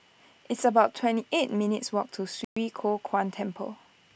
it's about twenty eight minutes' walk to Swee Kow Kuan Temple